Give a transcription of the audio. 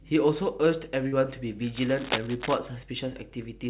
he also urged everyone to be vigilant and report suspicious activities